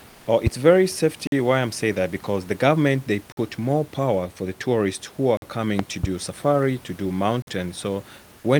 Oh, it's very safety. Why I'm saying that because the government they put more power for the tourists who are coming to do safari, to do mountain. So when